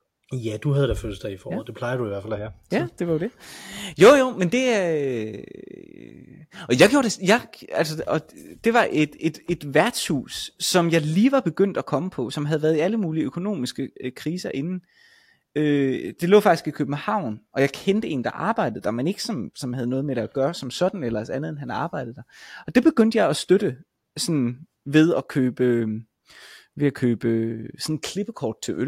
Ja, du havde da fødselsdag i foråret. Ja. Det plejer du i hvert fald at have. Så. Ja, det var jo det. Jo, jo, men det er... Øh, og jeg gjorde det... Jeg, altså, og det var et, et, et værtshus, som jeg lige var begyndt at komme på, som havde været i alle mulige økonomiske øh, kriser inden. Øh, det lå faktisk i København, og jeg kendte en, der arbejdede der, men ikke som, som havde noget med det at gøre som sådan, eller andet end han arbejdede der. Og det begyndte jeg at støtte sådan ved at købe, øh, ved at købe sådan klippekort til øl.